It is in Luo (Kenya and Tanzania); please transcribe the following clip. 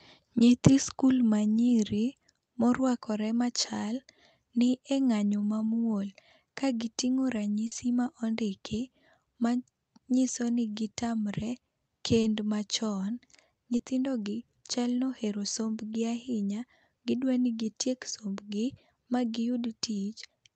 Nyithi skul ma nyiri morwakore machal ni e ng'anyo mamuol ka giting'o ranyisi ma ndiki ma nyiso ni gitamore kend ma chon. Nyithindo gi chalno ohero sombgi ahinya. Gidwa ni gitiek sombgi ma giyud tich